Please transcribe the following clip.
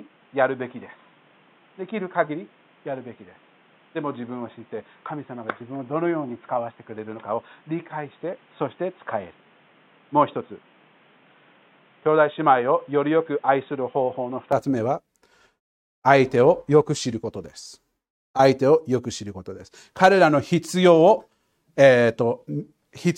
やるべきですできる限りやるべきですでも自分を知って神様が自分をどのように使わせてくれるのかを理解してそして使えるもう一つ兄弟姉妹をよりよく愛する方法の二つ目は相手をよく知ることです相手をよく知ることです彼らの必要を、えーと必